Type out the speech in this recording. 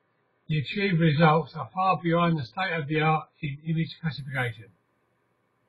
The achieved results are far behind the state-of-the-art in image classification.